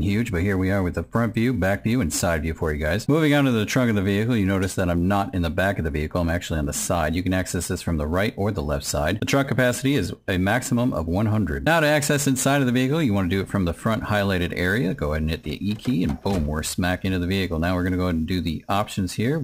huge, but here we are with the front view, back view, and side view for you guys. Moving on to the trunk of the vehicle, you notice that I'm not in the back of the vehicle, I'm actually on the side. You can access this from the right or the left side. The trunk capacity is a maximum of 100. Now to access inside of the vehicle, you want to do it from the front highlighted area. Go ahead and hit the E key, and boom, we're smack into the vehicle. Now we're going to go ahead and do the options here.